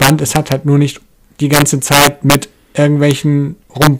spannend. Es hat halt nur nicht die ganze Zeit mit irgendwelchen